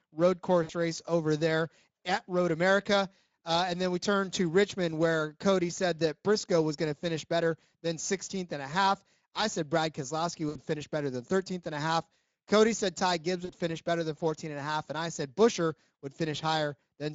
road course race over there at Road America. Uh, and then we turn to Richmond, where Cody said that Briscoe was going to finish better than 16th and a half. I said Brad Kozlowski would finish better than 13th and a half. Cody said Ty Gibbs would finish better than 14 and a half. And I said Buescher would finish higher than